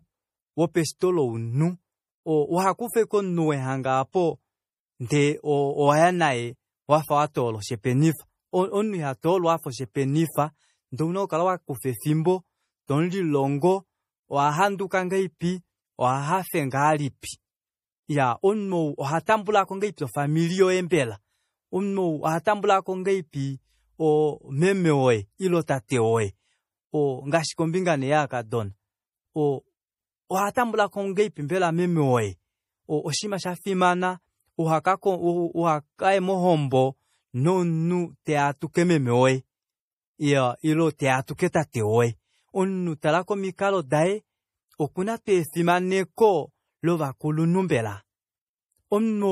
wopeshito lomunhu uhakufe ashike omunhu wemuhaga aapo ndee owaya naye wafa watoola oshepenifa omunhu ihatoolwa afa oshepenifa ndee ouna okukala wakufa efimbo tomulilongo ohahanduka ngahelipi ohahafe ngahelipi iyaa omunhu ohatambulako ngahelipi ofamili yoye mbela omunhu ohatambulako ngahelipi meme woye ile tate woye ngaashi kombinga nee yovakadona oo ohatambulako ngahelipi meme woye oshinima shafimana uhakaye mohombo nomunhu teya atuke meme woye ile teya atuke tate woye omunhu tala komikalo daye okuna tuu efimaneko lovakulunhu mbele omunhu